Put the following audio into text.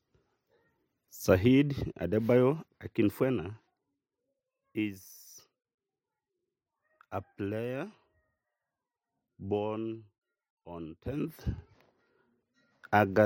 Saheed Adebayo Akinfenwa na olaigurani lotoiwoki 10 olapa